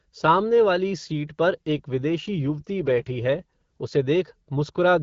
सामने वाली सीट पर, एक विदेशी युवति बैठी है, उसे देख, मुस्कुरा